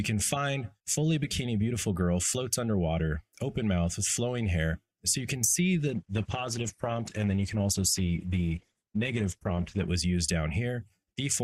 you can find fully bikini beautiful girl floats underwater, open mouth with flowing hair. So you can see the, the positive prompt and then you can also see the negative prompt that was used down here